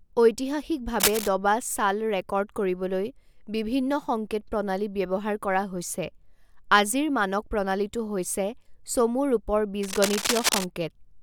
ঐতিহাসিকভাৱে দবা চাল ৰেকৰ্ড কৰিবলৈ বিভিন্ন সংকেত প্ৰণালী ব্যৱহাৰ কৰা হৈছে আজিৰ মানক প্ৰণালীটো হৈছে চমু ৰূপৰ বীজগণিতীয় সংকেত।